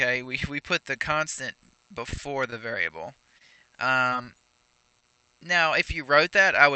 okay? We, we put the constant before the variable. Um, now, if you wrote that, I would